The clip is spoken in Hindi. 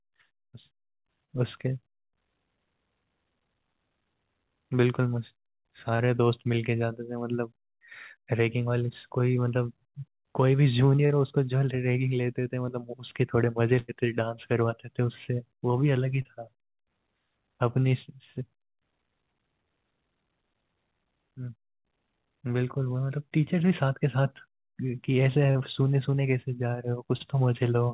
उस, उसके बिल्कुल मस्त सारे दोस्त मिलके जाते थे मतलब रैगिंग वाले स- कोई मतलब कोई भी जूनियर हो उसको जो रैगिंग लेते थे मतलब वो उसके थोड़े मजे लेते थे डांस करवाते थे उससे वो भी अलग ही था अपने स- स- हम्म, बिल्कुल वो मतलब टीचर भी साथ के साथ कि ऐसे सुने सुने कैसे जा रहे हो कुछ तो मजे लो